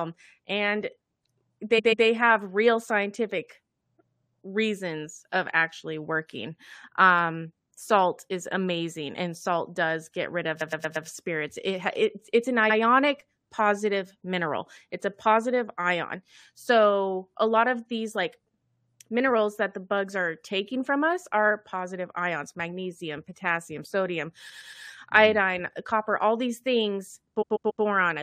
And they have real scientific reasons of actually working. Um, salt is amazing and salt does get rid of spirits it, it it's an ionic positive mineral it's a positive ion so a lot of these like minerals that the bugs are taking from us are positive ions magnesium potassium sodium mm-hmm. iodine copper all these things boron i